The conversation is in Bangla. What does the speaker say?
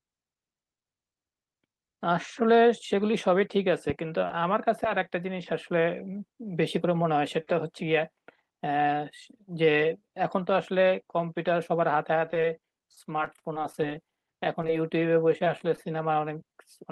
আসলে সেগুলি সবই ঠিক আছে কিন্তু আমার কাছে আর একটা জিনিস আসলে উম, বেশি করে মনে হয় সেটা হচ্ছে গিয়া আহ, যে এখন তো আসলে কম্পিউটার সবার হাতে হাতে স্মার্টফোন আছে এখন ইউটিউবে বসে আসলে সিনেমা অনেক